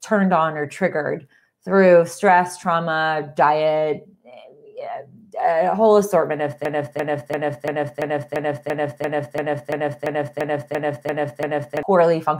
turned on or triggered through stress, trauma, diet, eh, eh, a whole assortment of poorly